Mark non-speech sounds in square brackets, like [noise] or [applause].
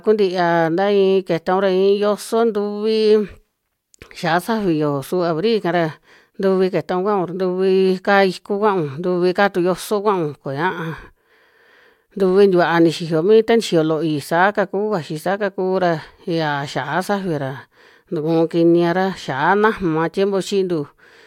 ku ntia, nta iin ketaun ra yoso ntuvi [noise] xiaa safi yojo su abri'ka ra, ntuvi ketaun kuaun ra ntuvi kaa iku kuaun, ntuvi kaa tu yoso kuaun, koñaa, ntuvi tikuaa nixiyo mi ta nixiyo looi, saa ka kuu vaxi, saa ka kuu ra yiya xia safi ra nukuu kiniara, xiaa najma tiempo chiintu